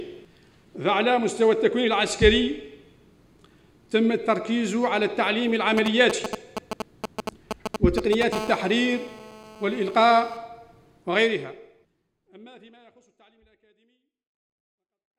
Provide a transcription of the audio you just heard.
فعلى مستوى التكوين العسكري تم التركيز على التعليم العملياتي وتقنيات التحرير والإلقاء وغيرها أما فيما يخص التعليم الأكاديمي فقد